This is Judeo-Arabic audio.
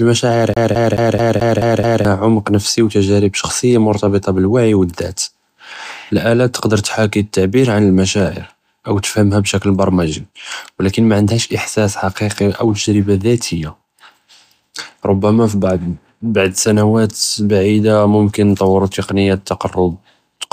אלאמשאער ענדהא עמק נפסי ו תג׳ארב ש׳כסיה מרבוטה ב־אלועי ו א־ד׳את, אלאאלה תקדר תחאכי א־תעביר עלא אלאמשאער או תפהמהא בשכל ברמג׳י, ו אבלאכן מענדהש אחהס חקיקי או תג׳רבה ד׳אתיה, רובמא פבעצ בעד סנואת בעידה מומכן יטוורו טקניה תקארב,